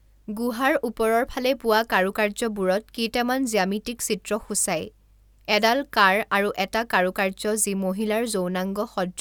গুহাৰ ওপৰৰ ফালে পোৱা কাৰুকাৰ্যবোৰত কেইটামান জ্যামিতিক চিত্ৰ সূচাই, এডাল কাড় আৰু এটা কাৰুকাৰ্য যি মহিলাৰ যৌনাঙ্গ